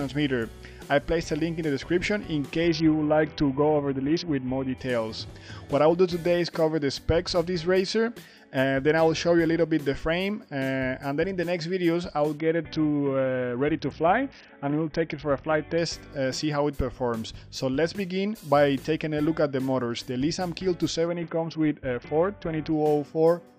transmitter. I placed a link in the description in case you would like to go over the list with more details. What I will do today is cover the specs of this racer, uh, then I will show you a little bit the frame uh, and then in the next videos I will get it to uh, ready to fly and we'll take it for a flight test, uh, see how it performs. So let's begin by taking a look at the motors. The Lisam Keel 270 comes with a Ford 2204